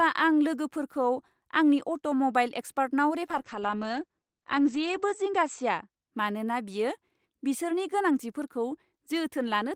आं लोगोफोरखौ आंनि अट'मबाइल एक्सपार्टनाव रेफार खालामो, आं जेबो जिंगा सिया मानोना बियो बिसोरनि गोनांथिफोरखौ जोथोन लानो